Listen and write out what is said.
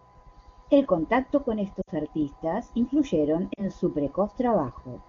El contacto con estos artistas influyeron en su precoz trabajo.